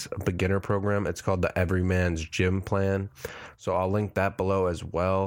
beginner program. It's called the Everyman's Gym Plan. So I'll link that below as well,